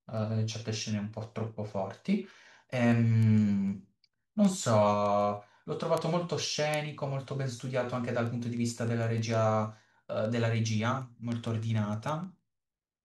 eh, certe scene un po' troppo forti. Ehm, non so, l'ho trovato molto scenico, molto ben studiato anche dal punto di vista della regia, eh, della regia, molto ordinata.